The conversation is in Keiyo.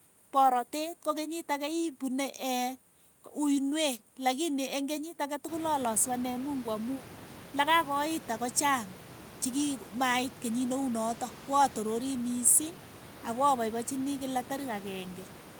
poroteet ko kenyiit ake ipune uinweek lakini eng' kenyit ake tukul alasuu ane mungu amuu lakakoita ko chaang chi ki maiit kenyit ne uu notok, ko atororii miising ako apaipachini kila tarik akeng'e